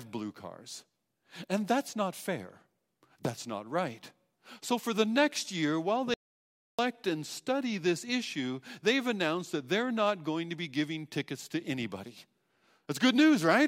blue cars. And that's not fair. That's not right. So, for the next year, while they reflect and study this issue, they've announced that they're not going to be giving tickets to anybody. That's good news, right?